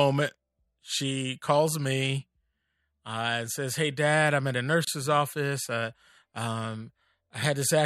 moment, she calls me uh, and says, Hey, dad, I'm at a nurse's office. Uh, um, I had this